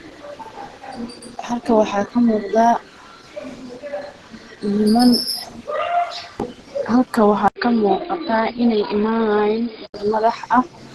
Halka waxaa ka muqata niman. Halka waxaa ka muuqata inay imaanayaan dhad madax ah